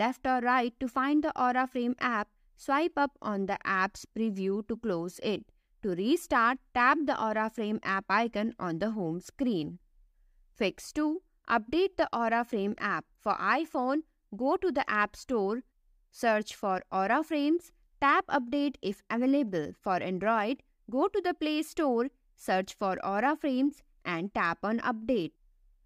left or right to find the Aura Frame app. Swipe up on the app's preview to close it. To restart, tap the Aura Frame app icon on the home screen. Fix 2. Update the Aura Frame app. For iPhone, go to the App Store, Search for Aura Frames, tap Update if available for Android, go to the Play Store, search for Aura Frames and tap on Update.